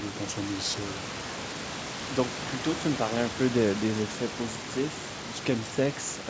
de le consommer seul. Donc, plutôt, tu me parlais un peu des effets positifs du chemsex.